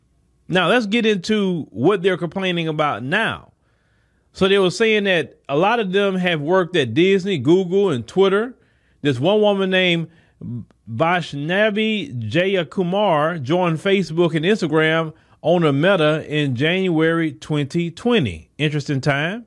Now, let's get into what they're complaining about now. So they were saying that a lot of them have worked at Disney, Google, and Twitter. This one woman named Vaishnavi Jayakumar joined Facebook and Instagram on a Meta in January 2020. Interesting time.